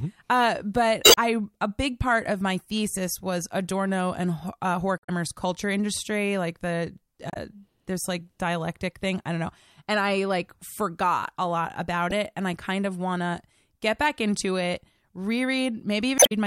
Uh, but I a big part of my thesis was Adorno and uh, Horkheimer's culture industry, like the uh, this like dialectic thing. I don't know, and I like forgot a lot about it, and I kind of wanna get back into it reread maybe even my